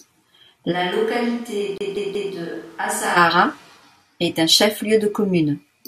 La localité de Assahara est un chef-lieu de commune.